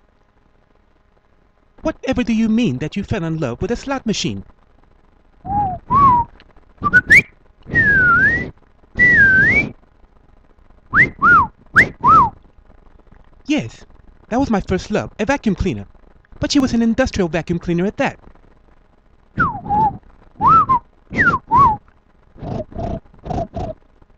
Whatever do you mean that you fell in love with a slot machine? Yes, that was my first love, a vacuum cleaner. But she was an industrial vacuum cleaner at that.